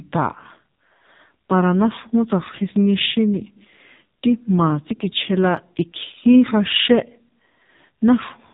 jìnṭa̱, para náxrjón tsꞌaxrje siniexíni, ti jma̱ tsíkichje la ikjín xraxé, náxrjón